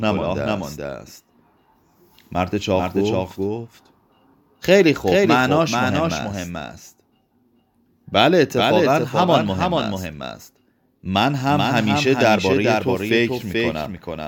کلاه نمانده است مرد چاق گفت خیلی خوب معناش مهم است بله اتفاقا همان مهم است من هم همیشه درباره تو فکر می کنم